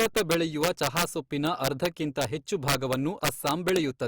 ಭಾರತ ಬೆಳೆಯುವ ಚಹಾ ಸೊಪ್ಪಿನ ಅರ್ಧಕ್ಕಿಂತ ಹೆಚ್ಚು ಭಾಗವನ್ನು ಅಸ್ಸಾಂ ಬೆಳೆಯುತ್ತದೆ.